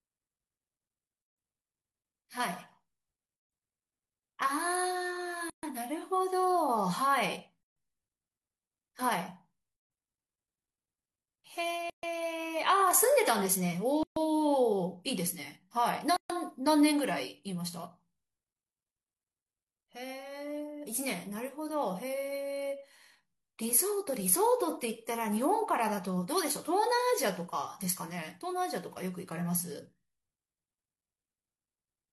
はい。ああ、なるほど。はい。はい。へえ、ああ、住んでたんですね。おー、いいですね。はい。なん、何年ぐらいいましたへえ、一年。なるほど。へえ。リゾート、リゾートって言ったら日本からだとどうでしょう東南アジアとかですかね。東南アジアとかよく行かれます